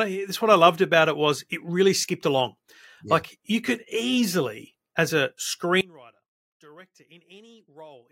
That's what I loved about it was it really skipped along. Yeah. Like you could easily, as a screenwriter,